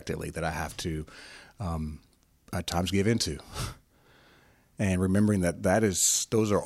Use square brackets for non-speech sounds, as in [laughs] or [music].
that I have to um, at times give into. [laughs] and remembering that that is those are